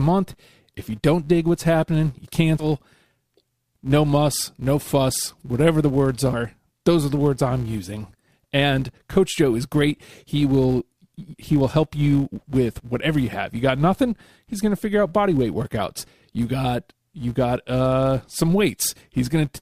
month. If you don't dig what's happening, you cancel. No muss, no fuss, whatever the words are. Those are the words I'm using. And Coach Joe is great. He will he will help you with whatever you have. You got nothing? He's going to figure out body weight workouts. You got you got uh some weights. He's going to